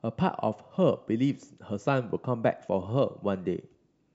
a part of her believes her son will come back for her one day